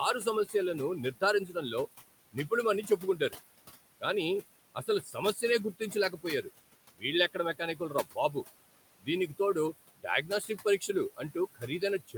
Car సమస్యలను నిర్ధారించడంలో నిపుణులమని చెప్పుకుంటారు, కానీ అసలు సమస్యనే గుర్తించలేక పోయారు, వీళ్ళెక్కడ మెకానిక్కులరా బాబు! దీనికి తోడు 'డయాగ్నొస్టిక్ పరీక్షలు' అంటూ ఖరీదైన చెల్లింపులు